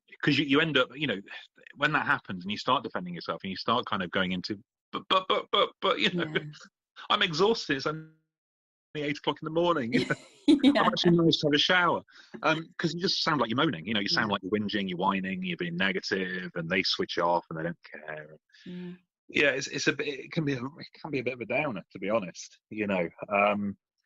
because you, you end up, you know, when that happens and you start defending yourself and you start kind of going into but but but but but you know yeah. I'm exhausted. It's only eight o'clock in the morning. yeah. I've actually managed to have a shower because um, you just sound like you're moaning. You know, you sound yeah. like you're whinging, you're whining, you're being negative, and they switch off and they don't care. Yeah, mm. yeah it's, it's a bit, it can be a, it can be a bit of a downer to be honest. You know, um,